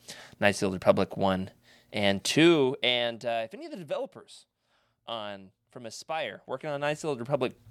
Knights of the Old Republic one and two, and uh, if any of the developers on from Aspyr working on Knights of the Old Republic